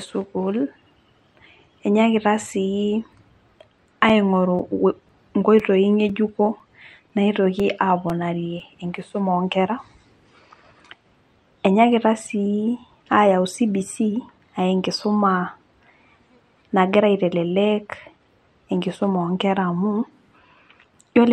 tesukuul , enyakita sii aingoru nkoitoi ngejuko naitoki aponarie enkisuma onkera ,enyakita sii ayau CBC aa enkisuma nagira aitelelek enkisuma onkera amu yiolo